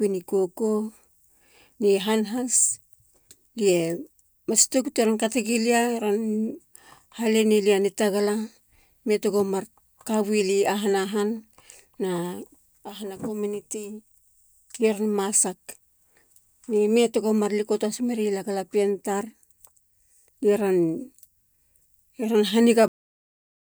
ni koko. ni han has. lie. mats tokui teron kategilia. halenelia nitagala. ime tego markawilia. i ahana han ni ahana community. lie ron masak. ni me tego mar likoto has mereyi lia galapien tar. lie ron haniga